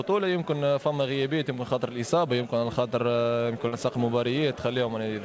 البطوله يمكن فما غيابات يمكن خاطر الاصابه يمكن على خاطر يمكن نسق مباريات معناها